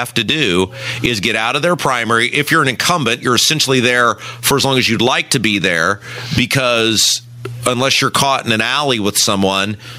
have to do is get out of their primary. If you're an incumbent, you're essentially there for as long as you'd like to be there because unless you're caught in an alley with someone,